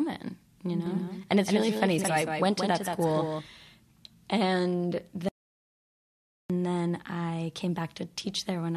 woman you know mm-hmm. and it's really funny so i went to that school and that and then i came back to teach there when